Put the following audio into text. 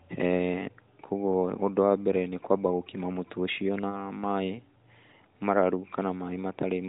kũguo ũndũ wa mbere nĩ kũamba gũkima mũtũ ũcio na maaĩ mararu kana maaĩ matarĩ